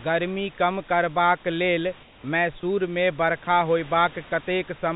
गरमी कम करबाकलेल मैसूरमे बरखा होयबाक कतेक